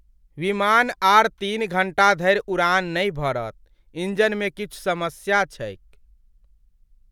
विमान आर तीन घण्टा धरि उड़ान नहि भरत। इंजनमे किछु समस्या छैक ।